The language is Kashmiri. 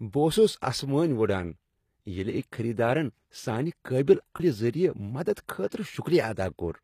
بہٕ اوسس اسمٲنۍ ؤڑان ییٚلہِ أکۍ خریدارن سانہِ قٲبل عملہِ ذٔریع مدد خٲطرٕ شکریہ ادا کوٚر۔